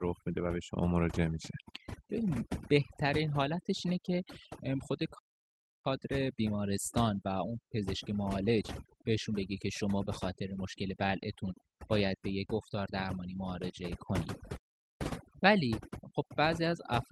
رخ میده و به شما مراجعه میشه ببین بهترین حالتش اینه که خود کادر بیمارستان و اون پزشک معالج بهشون بگی که شما به خاطر مشکل بلعتون باید به یه گفتار درمانی مراجعه کنید ولی خب بعضی از افراد